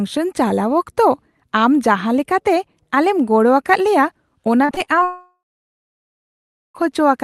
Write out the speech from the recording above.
ᱯᱷᱟᱝᱥᱚᱱ ᱪᱟᱞᱟᱣ ᱚᱠᱛᱚ ᱟᱢ ᱡᱟᱦᱟᱸ ᱞᱮᱠᱟᱛᱮ ᱟᱞᱮᱢ ᱜᱚᱲᱚ ᱟᱠᱟᱫ ᱞᱮᱭᱟ ᱚᱱᱟᱛᱮ ᱟᱢ ᱦᱚᱪᱚ